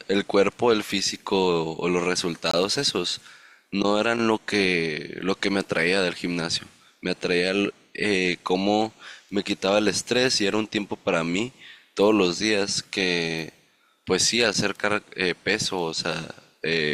el cuerpo, el físico o los resultados esos no eran lo que, lo que me atraía del gimnasio. Me atraía el, eh, cómo me quitaba el estrés y era un tiempo para mí todos los días que, pues sí, hacer car- eh, peso, o sea, eh,